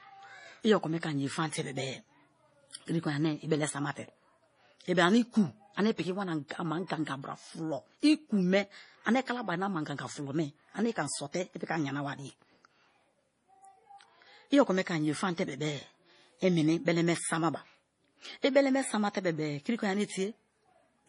i okome ke ani ye fam-te bebe-e kiri-konye ane i̱ be̱le̱ sa̱mate̱ iku ani piki wana amangaga bira fulo iku me ane kalaba rina amangaga bra fulo me ane i̱ke ani so̱ te i̱ piki ani yana wariye i okome ke ani ye fam-te be-i meni beleme samaba, i̱ beleme sama te bebe-e kiri konye ane tie,